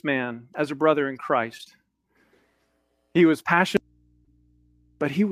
man as a brother in Christ. He was passionate but he